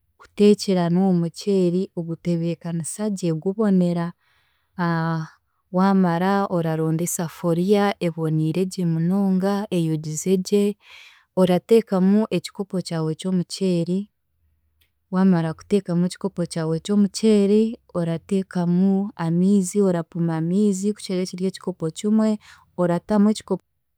kuteekyerana omu muceeri, ogutebeekanisa gye gubonera. Waamara oraronda esafuriya eboniiregye munonga, eyogize gye, orateekamu ekikopo kyawe ky'omuceeri, waamara kuteekamu ekikopo kyawe ky'omuceeri, orateekamu amiizi orapima amiizi kukiraabe kiri ekikopo kimwe oratamu ekikopo